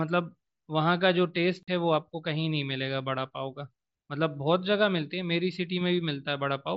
मतलब वहाँ का जो टेस्ट है वो आपको कहीं नहीं मिलेगा बड़ा पाव का मतलब बहुत जगह मिलती है मेरी सिटी में भी मिलता है बड़ा पाव